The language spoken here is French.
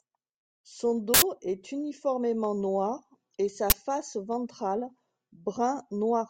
Son dos est uniformément noir et sa face ventrale brun